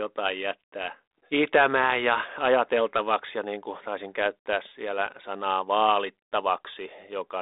jotain jättää itämään ja ajateltavaksi ja niin kuin taisin käyttää siellä sanaa vaalittavaksi, joka